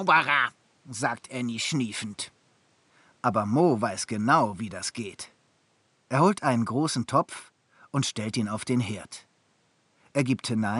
Zauberer, sagt Annie schniefend. Aber Mo weiß genau, wie das geht. Er holt einen großen Topf und stellt ihn auf den Herd. Er gibt hinein